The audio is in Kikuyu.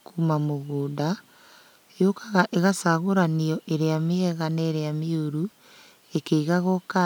kuma mũgũnda, yũkaga ĩgacagũranio ĩrĩa mĩega na ĩrĩa mĩũru, ĩkĩigagũo